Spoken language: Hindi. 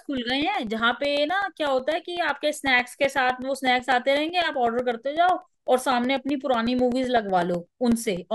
खुल गए हैं जहाँ पे ना क्या होता है कि आपके स्नैक्स के साथ वो स्नैक्स आते रहेंगे आप ऑर्डर करते जाओ और सामने अपनी पुरानी मूवीज लगवा लो उनसे